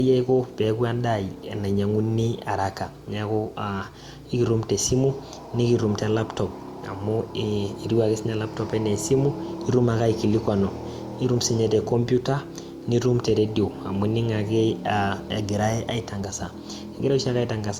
aiko peeku enainyiang'uni araka neeku aa ekitum tesimu nikitum telaptop amu etiu ake sii ninye elaptop enaa esimu neeku itum ake aikilikuanu nitum te computer nitum te radio amu ining ake aa egirai aitangaza egirai oshi aake aitangazaki